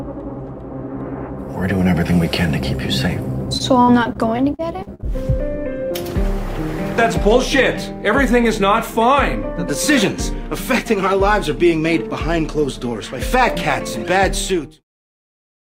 We're doing everything we can to keep you safe. So I'm not going to get it? That's bullshit. Everything is not fine. The decisions affecting our lives are being made behind closed doors by fat cats in bad suits and corporations with